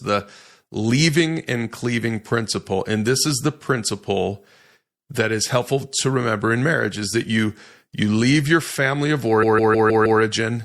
the leaving and cleaving principle. And this is the principle that is helpful to remember in marriage is that you you leave your family of origin